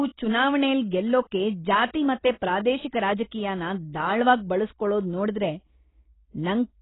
ಚುನಾವಣೆಲ್ ಗೆಲ್ಲೋಕೆ ಜಾತಿ ಮತ್ತೆ ಪ್ರಾದೇಶಿಕ ರಾಜಕೀಯನ ದಾಳವಾಗ್ ಬಳ್ಸ್‌ಕೊಳೋದ್‌ ನೋಡ್ದ್ರೆ ನಂಗ್‌